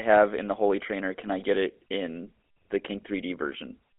have in the Holy Trainer. Can I get it in the Kink 3D version?